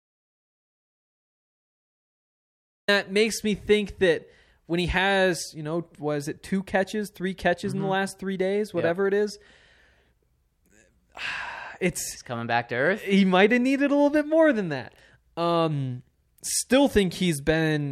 that makes me think that when he has, you know, was it two catches, three catches mm-hmm. in the mm-hmm. last three days, whatever yep. it is, it's he's coming back to earth. He might have needed a little bit more than that. Um, still think he's been